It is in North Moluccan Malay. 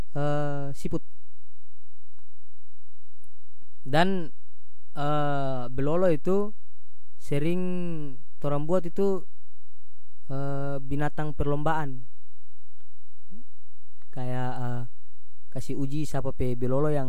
siput dan bilolo itu sering torang buat itu binatang perlombaan kaya kasi uji sapa pe bilolo